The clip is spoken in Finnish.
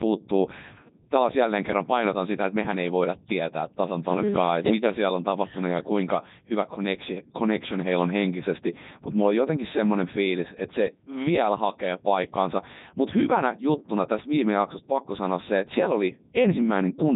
puuttuu taas jälleen kerran painotan sitä, että mehän ei voida tietää tasan tarkkaan, että mitä siellä on tapahtunut ja kuinka hyvä connection heillä on henkisesti, mutta mulla on jotenkin semmoinen fiilis, että se vielä hakee paikkaansa. Mutta hyvänä juttuna tässä viime jaksosta pakko sanoa se, että siellä oli ensimmäinen kunnon